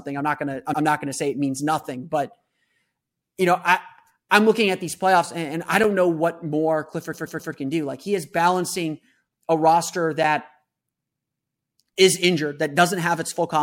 I'm not gonna I'm not gonna say it means nothing, but you know, I I'm looking at these playoffs and, and I don't know what more Clifford can do. Like he is balancing a roster that is injured, that doesn't have its full